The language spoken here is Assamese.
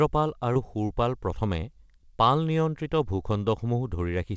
আৰু শূৰপাল প্ৰথমে পাল নিয়ন্ত্ৰিত ভূখণ্ডসমূহ ধৰি